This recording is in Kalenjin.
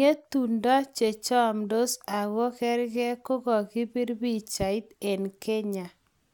Ngetundo"Chechamtos oko kergen,"kokakipir pichat eng kenya